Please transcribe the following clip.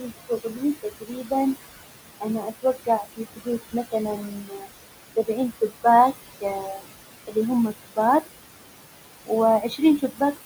فيه شغلي تجريبا أنا أتوجع في حدود مثلا سبعين شباك اللي هم كبار، وعشرين شباك